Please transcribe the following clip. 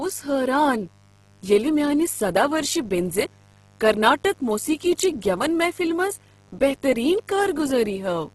گوس حیران ییٚلہ میانہ سدہَ ؤرشہ بیٚنٛزِ کرناٹک موسیقی چہ گیون محفل منٛز بہترین کارگزاری ہٲو۔